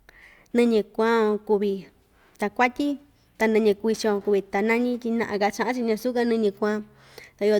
nɨñɨ kuan van kuvi takuatyí ta nɨñɨ kuichin van kuvi tanañí tyi na'a‑ka cha'an‑chi ñasu‑ka nɨñɨ kuan ta iyo